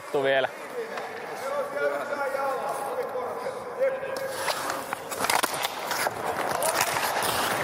juttu vielä.